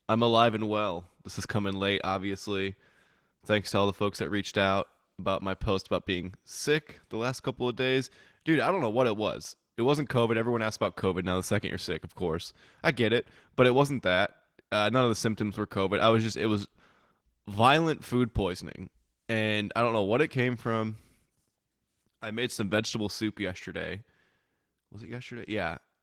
I'm alive and well. This is coming late, obviously. Thanks to all the folks that reached out about my post about being sick the last couple of days. Dude, I don't know what it was. It wasn't COVID. Everyone asks about COVID now the second you're sick, of course. I get it, but it wasn't that. Uh, none of the symptoms were COVID. I was just, it was violent food poisoning. And I don't know what it came from. I made some vegetable soup yesterday. Was it yesterday? Yeah.